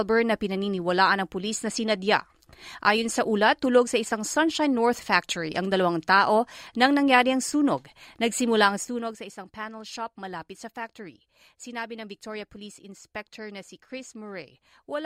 Melbourne na pinaniniwalaan ng pulis na sinadya. Ayon sa ulat, tulog sa isang Sunshine North factory ang dalawang tao nang nangyari ang sunog. Nagsimula ang sunog sa isang panel shop malapit sa factory. Sinabi ng Victoria Police Inspector na si Chris Murray, wala